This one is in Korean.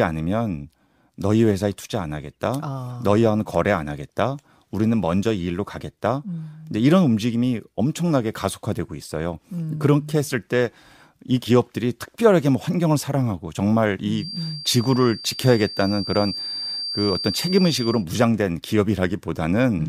않으면 너희 회사에 투자 안 하겠다. 아. 너희와는 거래 안 하겠다. 우리는 먼저 이 일로 가겠다. 음. 근데 이런 움직임이 엄청나게 가속화되고 있어요. 음. 그렇게 했을 때 이 기업들이 특별하게 뭐 환경을 사랑하고 정말 이 음, 지구를 지켜야겠다는 그런 그 어떤 책임 의식으로 무장된 기업이라기보다는